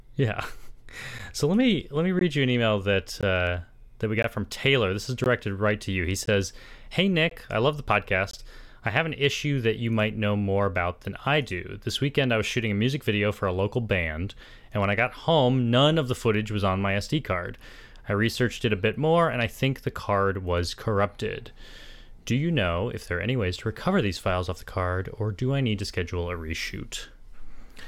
Yeah. So let me let me read you an email that uh, that we got from Taylor. This is directed right to you. He says, "Hey Nick, I love the podcast. I have an issue that you might know more about than I do. This weekend I was shooting a music video for a local band, and when I got home, none of the footage was on my SD card. I researched it a bit more, and I think the card was corrupted." Do you know if there are any ways to recover these files off the card, or do I need to schedule a reshoot?